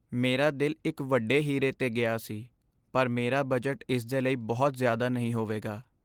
ਮੇਰਾ ਦਿਲ ਇੱਕ ਵੱਡੇ ਹੀਰੇ 'ਤੇ ਗਿਆ ਸੀ, ਪਰ ਮੇਰਾ ਬਜਟ ਇਸ ਦੇ ਲਈ ਬਹੁਤ ਜ਼ਿਆਦਾ ਨਹੀਂ ਹੋਵੇਗਾ।